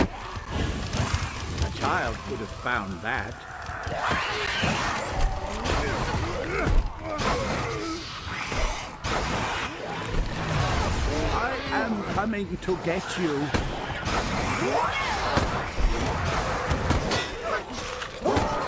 child could have found that. I am coming to get you.